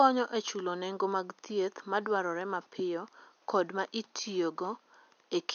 Okonyo e chulo nengo mag thieth madwarore mapiyo kod ma itiyogo e